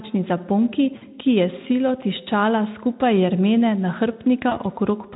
zaponki, ki je s silo tiščala skupaj jermene nahrbtnika okrog